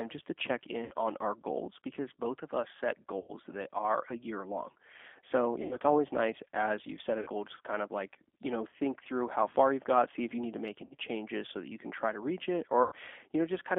just to check in on our goals because both of us set goals that are a year long. So, you it's always nice as you've set a goal, just kind of like you know, think through how far you've got, see if you need to make any changes so that you can try to reach it, or, you know, just kind